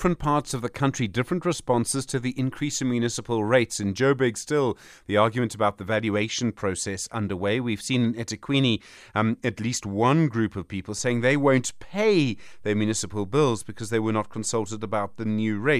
parts of the country different responses to the increase in municipal rates. In Joburg, still the argument about the valuation process underway. We've seen in eThekwini um, at least one group of people saying they won't pay their municipal bills because they were not consulted about the new rates.